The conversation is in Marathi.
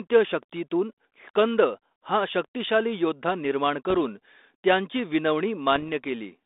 शक्तीतून स्कंद हा शक्तिशाली योद्धा निर्माण करून त्यांची विनवणी मान्य केली.